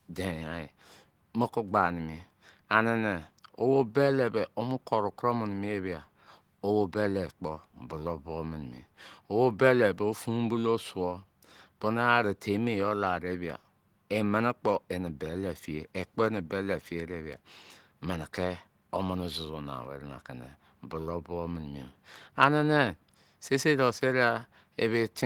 Den yan a mo ke gba ane ne owo bele be o mo kore kru mo ne me ebia owo bele kpo bolou bo mo ne o bele bo fun bolou suo bo na te me iyo la de ba emene kpo ene bele fe ekpo ene bele fe de bia ane ke omene susu nau were emi a kene bolou bo yerin ane ne seisei de seriai ebe ten